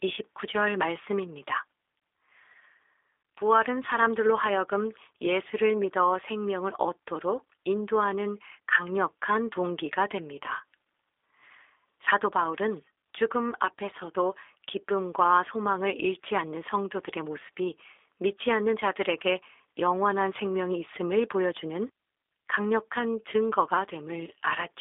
29절 말씀입니다. 부활은 사람들로 하여금 예수를 믿어 생명을 얻도록 인도하는 강력한 동기가 됩니다. 사도 바울은 죽음 앞에서도 기쁨과 소망을 잃지 않는 성도들의 모습이 믿지 않는 자들에게 영원한 생명이 있음을 보여주는 강력한 증거가 됨을 알았지요.